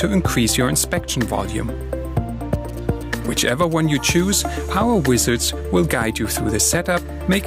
to increase your inspection volume. Whichever one you choose, our wizards will guide you through the setup, making